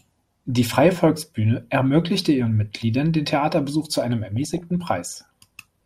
Die Freie Volksbühne ermöglichte ihren Mitgliedern den Theaterbesuch zu einem ermäßigten Preis.